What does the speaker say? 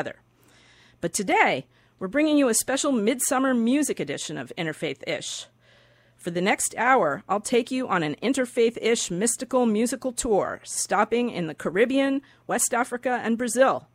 But today, we're bringing you a special midsummer music edition of Interfaith Ish. For the next hour, I'll take you on an interfaith ish mystical musical tour, stopping in the Caribbean, West Africa, and Brazil.